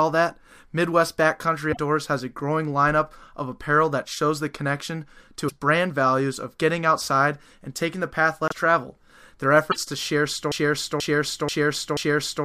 all that? Midwest Backcountry Outdoors has a growing lineup of apparel that shows the connection to brand values of getting outside and taking the path less traveled. Their efforts to share stories trekked